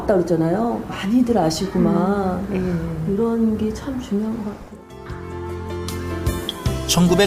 그랬잖아요. 많이들 아시구만 음. 음. 이런 게 참 중요한 것 같아요.